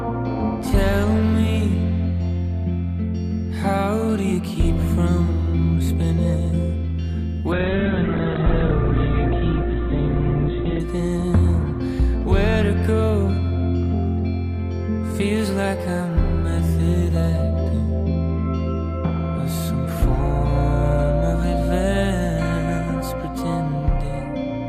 feels like I'm a method actor Or some form of advanced pretending